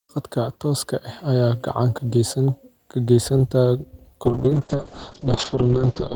khadka tooska ah ayaa gacan ka geysta kordhinta daahfurnaanta